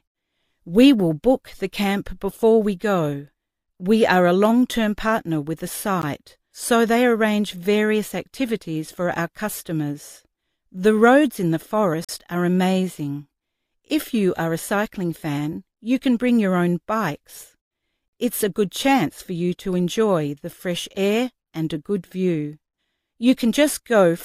We will book the camp before we go. We are a long term partner with the site, so they arrange various activities for our customers. The roads in the forest are amazing. If you are a cycling fan, you can bring your own bikes. It's a good chance for you to enjoy the fresh air and a good view. You can just go